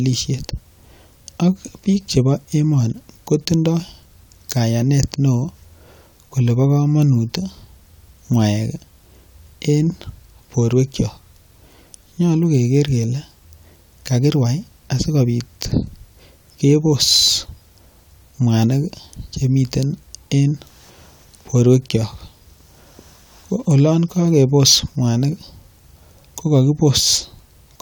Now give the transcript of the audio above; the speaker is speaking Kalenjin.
kabelishet. Ak biik chebo emoni kotindoi kayanet neo kole bo komonut ng'aek eng porwekchok. Nyolu keker kele kakirwai asipit kepos mwanik chemiten en porwekchok. Ko ilon kakepos mwanik ko kakipos